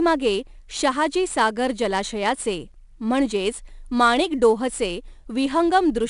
पाठीमागे शहाजीसागर जलाशयाचे म्हणजेच माणिकडोहचे विहंगम